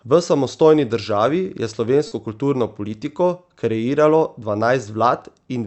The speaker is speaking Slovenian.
V samostojni državi je slovensko kulturno politiko kreiralo dvanajst vlad in